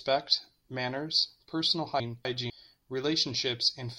disrespect, manners, personal hygiene, relationships and